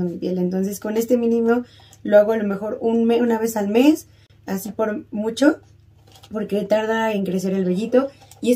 mi piel. Entonces con este mínimo lo hago a lo mejor una vez al mes, así por mucho porque tarda en crecer el vellito Y